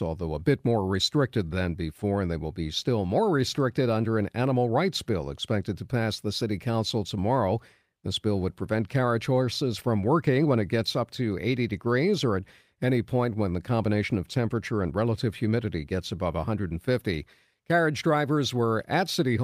although a bit more restricted than before, and they will be still more restricted under an animal rights bill expected to pass the City Council tomorrow. This bill would prevent carriage horses from working when it gets up to 80 degrees or at any point when the combination of temperature and relative humidity gets above 150. Carriage drivers were at City